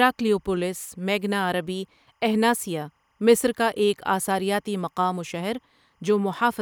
ہیراکلیوپولس میگنا عربی إهناسيا مصر کا ایک آثاریاتی مقام و شہر جو محافظہ